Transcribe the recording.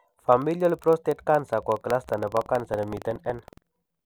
Familial prostate cancer ko cluster nebo cancer nemiten en